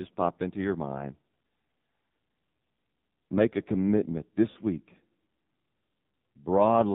just popped into your mind. Make a commitment this week. Broadly